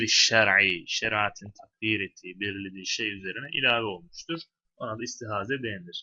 şer'i şeriatın takdir ettiği belirlediği şey üzerine ilave olmuştur. Ona da istihaze denilir.